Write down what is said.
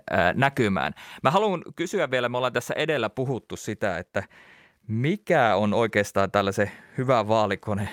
näkymään. Mä haluan kysyä vielä, me ollaan tässä edellä puhuttu sitä, että mikä on oikeastaan tällaisen hyvä vaalikone